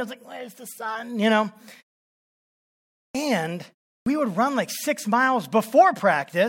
I was like, where's the sun, you know? And we would run like six miles before practice.